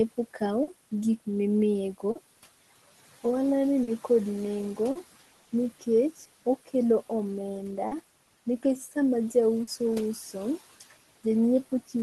kao gik mimiye go. Ohala ni nikod nengo nikech okelo omenda nikech sama jauso uso janyiepo chiwo